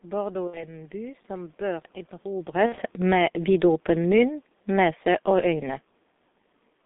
Bordeaux en by som bør erobres med vidåpen munn, nese og øyne.